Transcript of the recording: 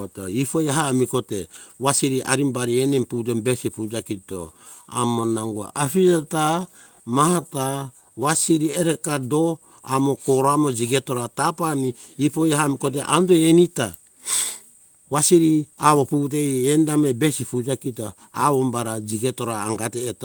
umbato ifo ehami kote wasiri arimbari enem puvuto besi fuja kito amo nango afije ta mata wasiri ereta do amo koramo jigetora tapa mi ifoi ehami kote ambi eni ta wasiri awo puvuto ai endami besi fuja kito awo umbara jigetora angati hetoau